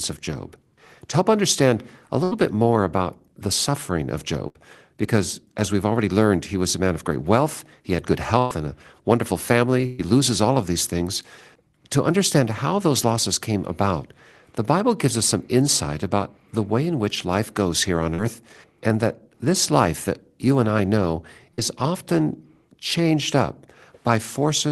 of Job. To help understand a little bit more about the suffering of Job, because as we've already learned, he was a man of great wealth, he had good health and a wonderful family, he loses all of these things. To understand how those losses came about, the Bible gives us some insight about the way in which life goes here on earth, and that this life that you and I know is often changed up by forces